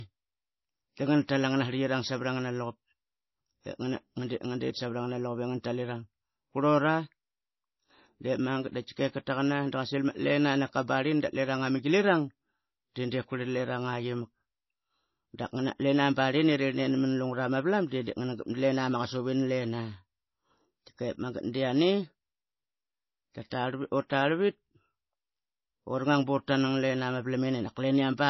dangan tal angna srtlitkirang savr nganaluqup ngadet savra ngnaluqup. Dip magat da qa taqana da qa sil dalena naka ma barlingi dap liranga ma gilirang di dip qurli liranga iamak. Dap ngna lina barlini l rirl neni mana lungra ma valam di ngna gap dlena ma qasup ini lina dip yane utarlvit duratanang lina ma valamini naka lina iama